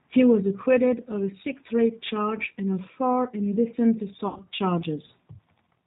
He was acquitted of a sixth rape charge and of four indecent assault charges.